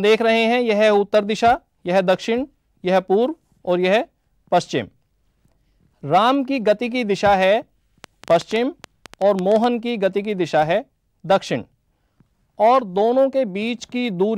देख रहे हैं यह है उत्तर दिशा यह दक्षिण यह पूर्व और यह पश्चिम राम की गति की दिशा है पश्चिम और मोहन की गति की दिशा है दक्षिण और दोनों के बीच की दूरी